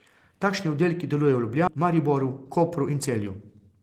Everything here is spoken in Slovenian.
Takšni oddelki delujejo v Ljubljani, Mariboru, Kopru in Celju.